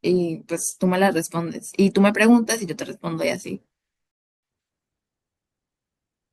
y pues tú me las respondes y tú me preguntas y yo te respondo y así.